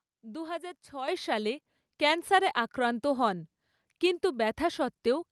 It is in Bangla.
দুহাজার ছয় সালে ক্যান্সারে আক্রান্ত হন, কিন্তু ব্যথা সত্ত্বেও